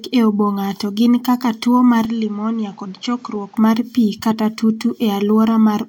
e obo ng�ato gin kaka tuo mar limonia kod chokruok mar pi kata tutu e alwora mar